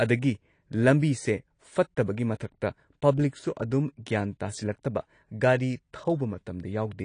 ꯑꯗꯒꯤ ꯂꯝꯕꯤꯁꯦ ꯐꯠꯇꯕꯒꯤ ꯃꯊꯛꯇ ꯄꯕ꯭ꯂꯤꯛꯁꯨ ꯑꯗꯨꯝ ꯒ꯭ꯌꯥꯟ ꯇꯥꯁꯤꯜꯂꯛꯇꯕ ꯒꯥꯔꯤ ꯊꯧꯕ ꯃꯇꯝꯗ ꯌꯥꯎꯗꯦ꯫